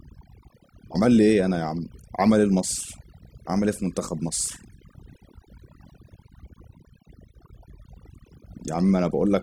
عمل لي ايه انا يا عم عمل ايه لمصر عمل ايه في منتخب مصر يا عم انا بقول لك